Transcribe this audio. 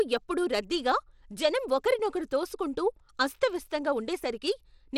ఎప్పుడూ రద్దీగా, జనం ఒకరినొకరు తోసుకుంటూ అస్తవ్యస్తంగా ఉండేసరికి